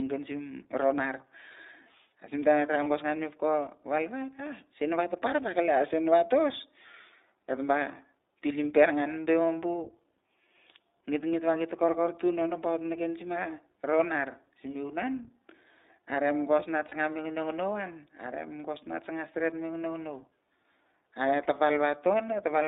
sim ronap simtaim wah mongos poko wal akap sihn wa atapar akelei eh shin wah tus otba pilim pan ngan be bu ngitngit wah korkor tu na nubaut neken simba ronar simiwunan are mongos changa me gunu guno are mongos na changa steret ngunciguno ate wal aton eh